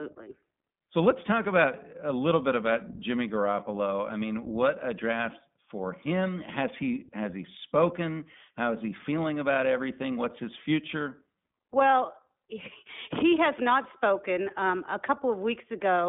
So let's talk about a little bit about Jimmy Garoppolo. I mean, what a draft for him. Has he has he spoken? How is he feeling about everything? What's his future? Well, he has not spoken. Um, a couple of weeks ago,